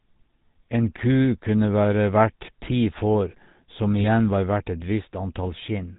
En ku kunne være verd ti får, som igjen var verdt et visst antall skinn.